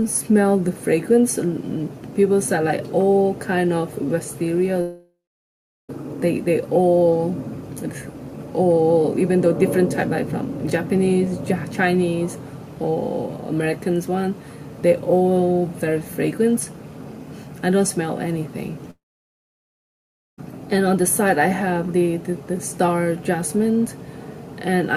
smell the fragrance. People say like all kind of wisterias. They they all all even though different type like from Japanese, Chinese, or Americans one, they all very fragrant. I don't smell anything. And on the side I have the the, the star jasmine and